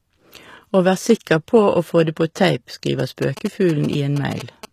Og vær sikker på å få det på tape, skriver spøkefuglen i en mail.